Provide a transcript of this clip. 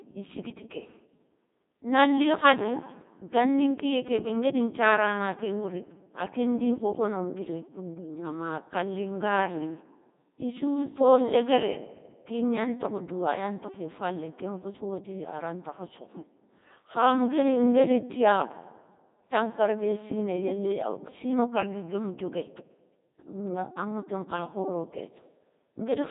i sigiti kéŋa nali khadi, gani nkiyé kébé ngadi nthiarana ké wori a kendi khokhono nbiré koundougna, ma kalé nga rini i sou di fo léguéré kégnan ntokho dou a yan tokhi falé kén khossi wotti a rantakha sokhono, kha ngari ngari tiyabou, tangarké siné yéli sino kargui gama dioguéyi. A ŋa tou nkha khoro kéta ngada